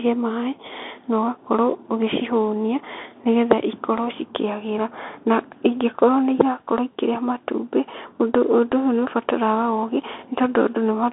maĩ, na ũgakorwo ũgĩcihũnia, nĩgetha ikorwo cikĩagĩra, na ingĩkorwo nĩ irakorwo ikĩrĩa matumbĩ, ũndũ ũyũ nĩ ũbataraga ũgĩ, nĩ tondũ andũ nĩ